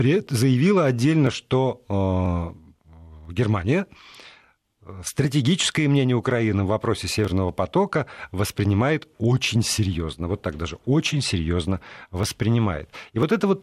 заявила отдельно, что э, Германия Э, стратегическое мнение Украины в вопросе Северного потока воспринимает очень серьезно, вот так даже очень серьезно воспринимает. И вот это вот